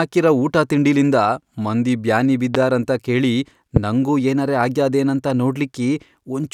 ಊಟಾತಿಂಡಿಲಿಂದ ಮಂದಿ ಬ್ಯಾನಿ ಬಿದ್ದಾರಂತ ಕೇಳಿ ನಂಗೂ ಏನರೆ ಆಗ್ಯಾದೇನಂತ ನೋಡ್ಲಿಕ್ಕಿ